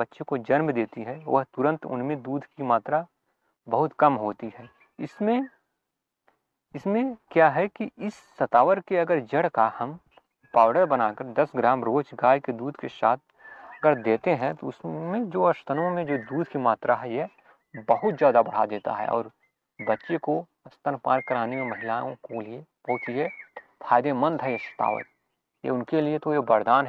बच्चे को जन्म देती है वह तुरंत उनमें दूध की मात्रा बहुत कम होती है इसमें इसमें क्या है कि इस सतावर के अगर जड़ का हम पाउडर बनाकर 10 ग्राम रोज गाय के दूध के साथ अगर देते हैं तो उसमें जो स्तनों में जो दूध की मात्रा है ये बहुत ज़्यादा बढ़ा देता है और बच्चे को स्तन पार कराने में महिलाओं को लिए बहुत ये फायदेमंद है ये शतावत ये उनके लिए तो ये वरदान